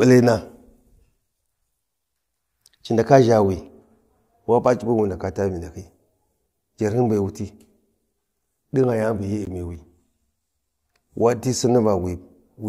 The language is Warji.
kulina ci ndake zhawi, wa p’a cimi wu nadake ta vinahi javhin be wuti din gha yani buhi umiwi wa diti sinnii va wi